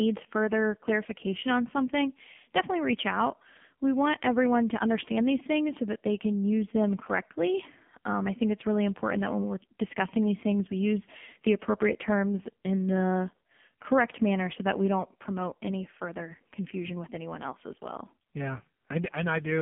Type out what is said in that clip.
needs further clarification on something, definitely reach out. We want everyone to understand these things so that they can use them correctly. Um, I think it's really important that when we're discussing these things, we use the appropriate terms in the correct manner so that we don't promote any further confusion with anyone else as well. Yeah. and and I do.